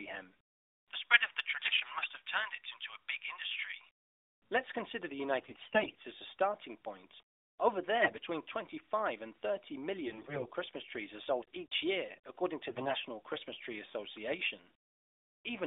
The spread of the tradition must have turned it into a big industry. Let's consider the United States as a starting point. Over there, between 25 and 30 million real Christmas trees are sold each year, according to the National Christmas Tree Association. Even